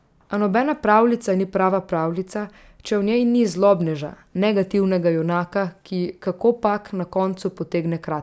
A nobena pravljica ni prava pravljica, če v njej ni zlobneža, negativnega junaka, ki, kakopak, na koncu potegne